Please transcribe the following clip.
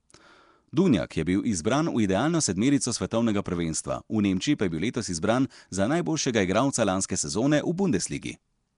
Duvnjak je bil izbran v idealno sedmerico svetovnega prvenstva, v Nemčiji pa je bil letos izbran za najboljšega igralca lanske sezone v bundesligi.